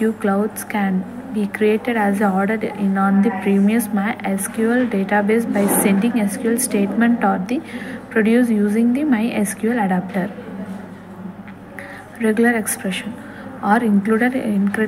clouds can be created as an order in on the previous MySQL database by sending SQL statement or the produce using the MySQL adapter regular expression are included incredible